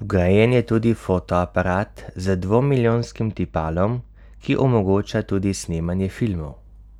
Vgrajen je tudi fotoaparat z dvomilijonskim tipalom, ki omogoča tudi snemanje filmov.